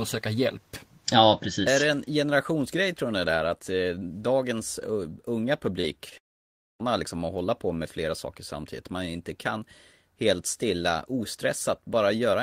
nog söka hjälp. Ja, precis. Är det en generationsgrej tror ni där att eh, dagens unga publik vana liksom att hålla på med flera saker samtidigt. Man inte kan helt stilla, ostressat bara göra